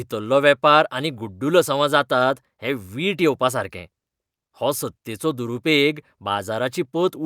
भितरलो वेपार आनी गुड्डलसांवां जातात हें वीट येवपासारकें. हो सत्तेचो दुरुपेग बाजाराची पत